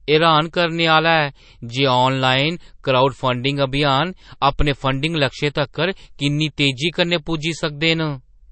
एह् र्‌हान करने आह्‌ला ऐ जे आनलाइन क्राउडफंडिंग अभियान अपने फंडिग लक्षें तक्कर किन्नी तेजी कन्नै पुज्जी सकदे न।